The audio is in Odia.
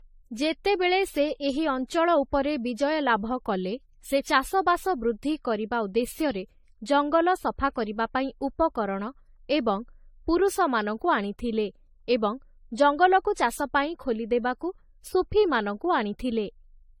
ଯେତେବେଳେ ସେ ଏହି ଅଞ୍ଚଳ ଉପରେ ବିଜୟ ଲାଭ କଲେ, ସେ ଚାଷବାସ ବୃଦ୍ଧି କରିବା ଭଦ୍ଦେଶ୍ୟରେ ଜଙ୍ଗଲ ସଫା କରିବା ପାଇଁ ଉପକରଣ ଏବଂ ପୁରୁଷମାନଙ୍କୁ ଆଣିଥିଲେ ଏବଂ ଜଙ୍ଗଲକୁ ଚାଷ ପାଇଁ ଖୋଲିଦେବାକୁ ସୁଫିମାନଙ୍କୁ ଆଣିଥିଲେ ।